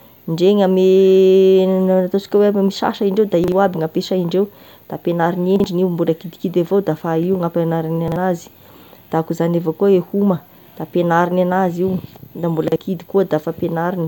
ndreigny gn'ame ataontsika oe misasa reo aby gn'ampiasain'ireo da ampiagnarin'ny endrigny io mbola kidikidy avao da fa io gn'ampianarigny anazy da koa izany avao koa e homa da ampianariny anazy, na mbola kidy koa da fa ampianariny